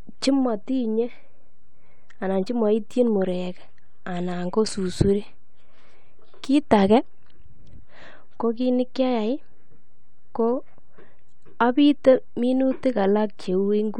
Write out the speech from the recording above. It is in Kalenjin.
chemotinye anan chemoityin murek anan ko susurik. Kit age ko kit nekiayai ii ko opite minutik alak cheu